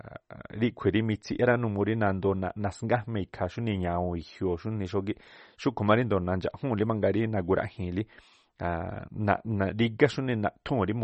ríkhui̱ rí mitsiꞌyá rá numuu rí nandoo nasngájmee̱ ikhaa̱ xunii eña̱wuu̱n i̱jioo̱ xúnii xógíꞌ. Xúkhu̱ má ríndo̱o nandxaꞌjúnle mangaa rí nagu̱ra̱ꞌjii̱nlí, aannꞌ rígá naꞌ-naꞌ- rígá- xúnii nathúu̱n murí